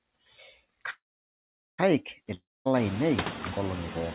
Akaik lainei inkolong'i pooki